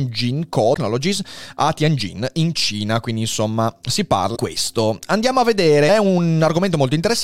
Tianjin Co. Technologies a Tianjin, in Cina. Quindi, insomma, si parla questo. Andiamo a vedere, è un argomento molto interessante